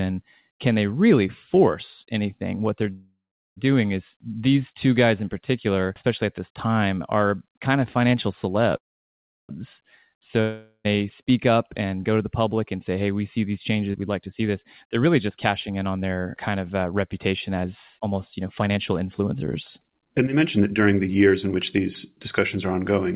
even can they really force anything? What they're doing is these two guys in particular, especially at this time, are kind of financial celebs. So they speak up and go to the public and say, "Hey, we see these changes. We'd like to see this," they're really just cashing in on their kind of uh, reputation as almost, you know, financial influencers. And they mentioned that during the years in which these discussions are ongoing,